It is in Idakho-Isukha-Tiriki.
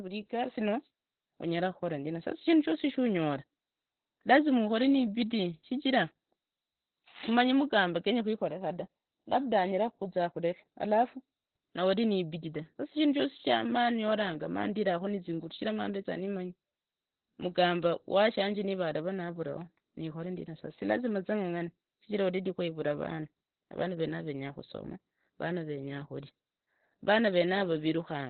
avura iyasi noho unyara kukora ndi. Na sasa shindu shosi shonyora lazima ukore nibidii shijira umanyi mugamba genya kwekoreka da. Labda anyara kukuza akoreke alafu, na wari ni bidik da. sasa ishinda ata majani gukodekera uturungi mdake kabisa. Gavura shijira avura igasi, ive uvura igasi, si muluriza hena, mmmh mturiza hena sasa. Lakini sasa nuri nakidogo, kwanza